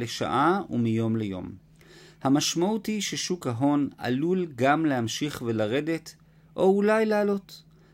לשעה ומיום ליום. המשמעות היא ששוק ההון עלול גם להמשיך ולרדת, או אולי לעלות.